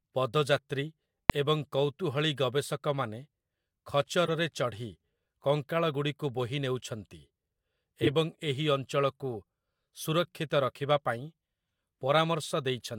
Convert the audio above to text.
ପଦଯାତ୍ରୀ, ଏବଂ କୌତୂହଳୀ ଗବେଷକମାନେ ଖଚ୍ଚରରେ ଚଢ଼ି କଙ୍କାଳଗୁଡ଼ିକୁ ବୋହିନେଉଛନ୍ତି, ଏବଂ ଏହି ଅଞ୍ଚଳକୁ ସୁରକ୍ଷିତ ରଖିବା ପାଇଁ ପରାମର୍ଶ ଦେଇଛନ୍ତି